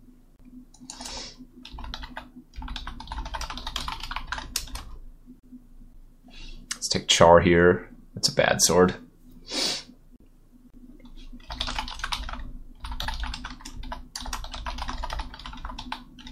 Let's take Char here. That's a bad sword.